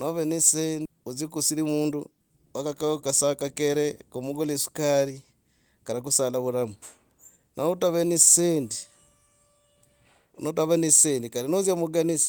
nove ne dzisendi odzie kusira mundu. wakakao kasaa kakore kumugula esukari karakusala vuramu. Naotave ne dzisendi. notave ne dzisendi kari nodzia muganisa